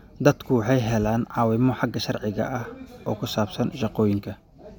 Dadku waxay helaan caawimo xagga sharciga ah oo ku saabsan shahaadooyinka.